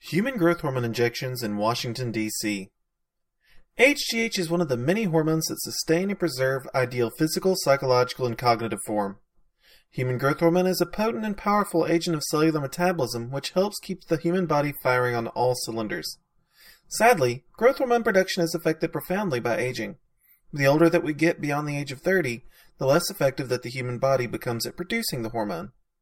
Human growth hormone injections in Washington, D.C. HGH is one of the many hormones that sustain and preserve ideal physical, psychological, and cognitive form. Human growth hormone is a potent and powerful agent of cellular metabolism which helps keep the human body firing on all cylinders. Sadly, growth hormone production is affected profoundly by aging. The older that we get beyond the age of 30, the less effective that the human body becomes at producing the hormone.